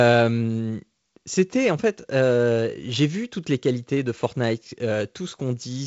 c'était en fait, euh, j'ai vu toutes les qualités de Fortnite, euh, tout ce qu'on dit